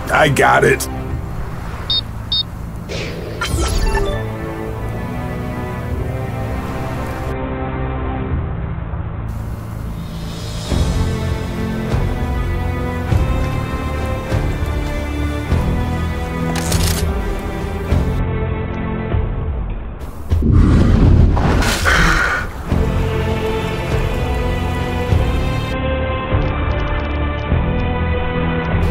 I got it.